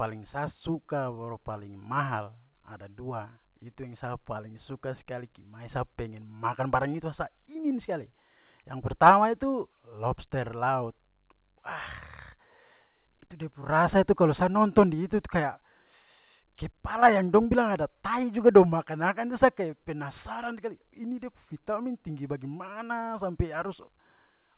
paling sa suka baru paling mahal ada dua itu yang sa paling suka skali, kimai, sa pengen makan barang itu, sa ingin skali, yang pertama tu lobster laut. Ah, itu dia pu rasa itu kalau sa nonton di itu tu kayak kepala yang dong bilang ada tai juga dong makan akan tu sa kayak penasaran skali. Ini dia pu vitamin tinggi bagaimana sampai harus